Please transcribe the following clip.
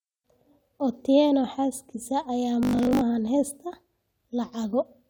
Otieno xaaskisa ayaa maalmahaan hesataa lacago